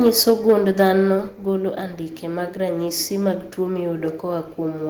manyiso gund dhano golo andike mag ranyisi mag tuo miyudo koa kuom